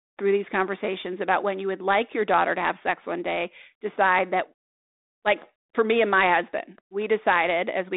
through these conversations about when you would like your daughter to have sex one day, decide that, like for me and my husband, we decided as we